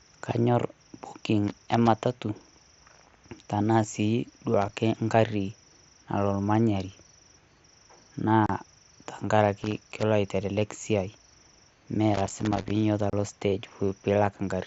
kanyorr booking e matatu tenaa si duake ngarri nalo olmanyari naa tenkaraki kelo aitelelek siai mee lasima piinyuototo alo stage piilak ngarri.